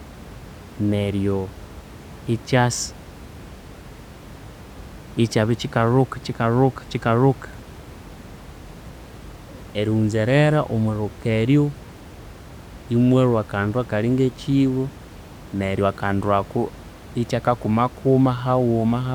neryo ikyasa, ikyabya kyikalhuka kyikalhuka kyikalhuka. Erighunzerera omwilhuka eryo imwalhwa akandu akali ngekyibo, neryo akandu aku ikyakakuma haghuma haghuma